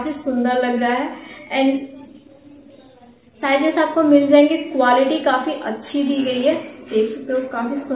काफी सुंदर लग रहा है एंड साइजेस आपको मिल जाएंगे क्वालिटी काफी अच्छी दी गई है देख सकते हो काफी